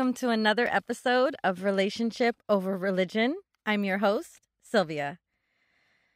to another episode of Relationship Over Religion. I'm your host, Sylvia.